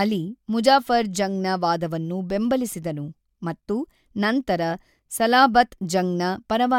ಅಲಿ ಮುಜಾಫರ್ ಜಂಗ್ ನ ವಾದವನ್ನು ಬೆಂಬಲಿಸಿದನು ಮತ್ತು ನಂತರ ಸಲಾಬತ್ ಜಂಗ್ ನ